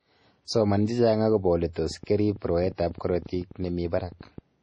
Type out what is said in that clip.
soman chechang agoba ole tos kerib rwaetab korotik ne mi barak